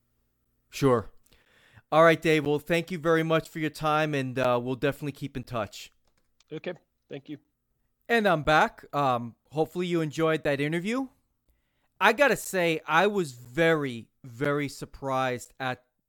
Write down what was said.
Sure. All right, Dave. Well, thank you very much for your time, and uh, we'll definitely keep in touch. Okay. Thank you. And I'm back. Um, hopefully, you enjoyed that interview. I got to say, I was very, very surprised at